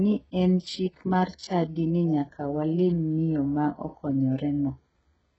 ni en chik mar chadi ni nyaka walim miyo ma okonyoreno.